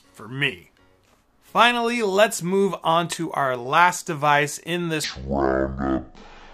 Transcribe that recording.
for me. Finally, let's move on to our last device in this roundup,